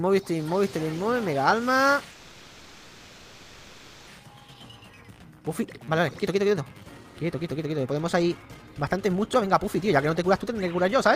inmóvil, estoy inmóvil, estoy inmóvil. Mega alma. Puffy. Vale, vale. quito, quito, quito. Quieto, quieto, quieto, quieto. Podemos ahí bastante mucho. Venga, Puffy, tío. Ya que no te curas tú, tendré que curar yo, ¿sabes?